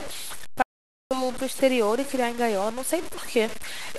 Pra pro, pro exterior e criar em gaiola, não sei por quê.